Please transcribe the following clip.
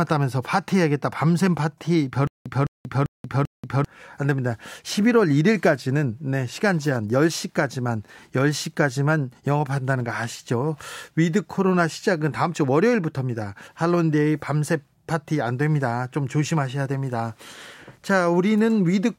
참았다면서 파티해야겠다 밤샘 파티 벼르는 안 됩니다. 11월 1일까지는 네, 시간 제한 10시까지만 10시까지만 영업한다는 거 아시죠? 위드 코로나 시작은 다음 주 월요일부터입니다. 할론데이 밤새 파티 안 됩니다. 좀 조심하셔야 됩니다. 자, 우리는 위드